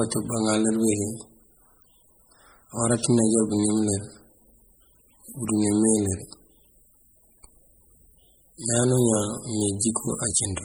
bëtëb baŋalër bíki bala ţína baduka nimëlër bëdune meeyëlër. Ñaan o ñaan nëmee jiko acinţul.